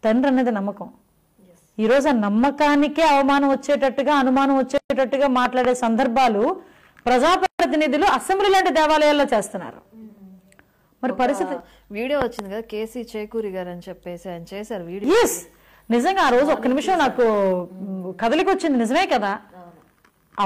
తండ్రి అన్నది నమ్మకం ఈరోజు ఆ నమ్మకానికే అవమానం వచ్చేటట్టుగా అనుమానం వచ్చేటట్టుగా మాట్లాడే సందర్భాలు ప్రజాప్రతినిధులు అసెంబ్లీ లాంటి దేవాలయాల్లో చేస్తున్నారు మరి పరిస్థితి వీడియో వచ్చింది కదా కేసీ చేకూరి గారు అని చెప్పేసి ఆయన చేశారు వీడియో నిజంగా ఆ రోజు ఒక్క నిమిషం నాకు కదలికి వచ్చింది నిజమే కదా